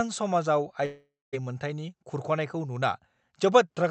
समाजआव मोनथायनि खुरख'नायखौ नुना जोबोद